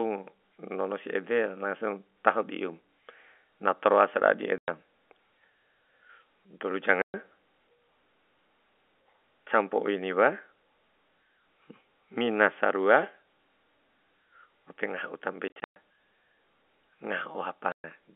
nono si ede na taho di ium na taroa sara'a di edam. Tolo janga campo oi niwa, mina sarua, ede ngaha uta mbeca, ngaha oha pana